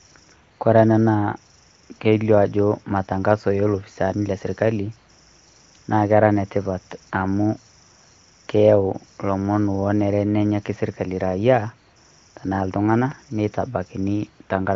kore ena naa kelio ajo matangaso ee lopisaani lesirkali naa kera netipat amu keyau lomon oonere nenyaki sirkali raia tenaa ltung`ana netabakini tenkaraki